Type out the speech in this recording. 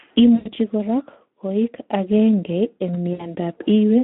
imuchi korak koik agengei en miandap iywek